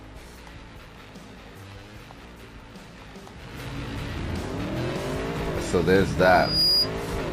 so there's that.